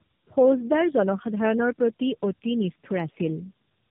ফৌজদাৰ জনসাধাৰণৰ প্ৰতি অতি নিষ্ঠুৰ আছিল।